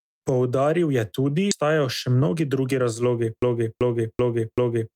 Poudaril je tudi, obstajajo še mnogi drugi razlogi: